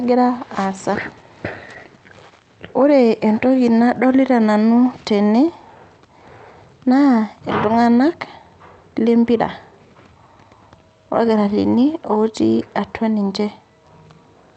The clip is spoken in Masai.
Ore entoki nadolita Nanu tene naa iltunganak lempira o kitarrini otii atua ninche.